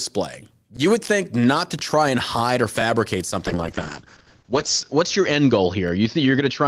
display, you would think not to try and hide or fabricate something like that. What's what's your end goal here? You think you're going to try and